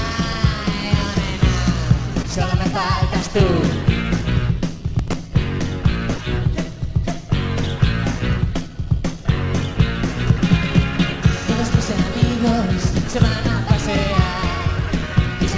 cae la Solo me faltas tú Todos tus amigos se van a pasear Y se